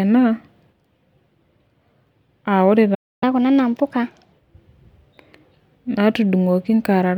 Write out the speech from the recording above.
ena aa ore taa kuna naa impuka naatudung'oki inkarara